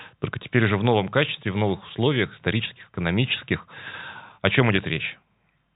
только теперь уже в новом качестве, в новых условиях, исторических, экономических. О чем идет речь?